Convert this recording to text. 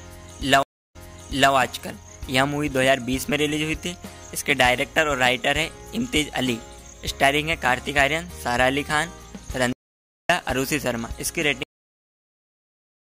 love आजकल यह movie 2020 में रिलीज हुई थी इसके डायरेक्टर और राइटर है इम्तिज अली स्टारिंग है कार्तिक आर्यन सारा अली खान रणदीप अरुषि शर्मा इसकी रेटिंग वन